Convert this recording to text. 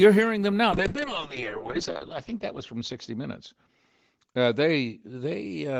you're hearing them now. They've been on the airways. Uh, I think that was from 60 Minutes. Uh, they they